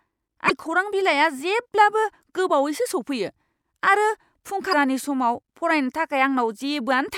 खौरां बिलाइआ जेब्लाबो गोबावैसो सौफैयो, आरो फुंखाजानि समाव फरायनो थाखाय आंनाव जेबोआनो